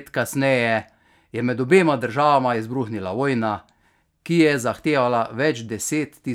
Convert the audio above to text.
kasneje je med obema državama izbruhnila vojna, ki je zahtevala več deset